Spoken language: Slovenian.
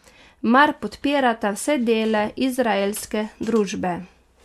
Mar podpirata vse dele izraelske družbe?